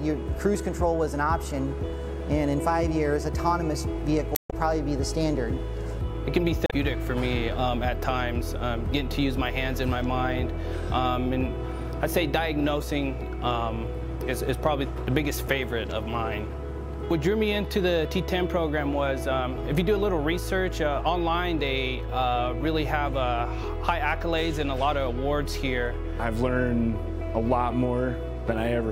your cruise control was an option and in five years, autonomous vehicles probably be the standard. It can be therapeutic for me um, at times, um, getting to use my hands and my mind. Um, and I'd say diagnosing um, is, is, probably the biggest favorite of mine. What drew me into the T-TEN program was um, if you do a little research uh, online, they uh, really have uh, high accolades and a lot of awards here. I've learned a lot more than I ever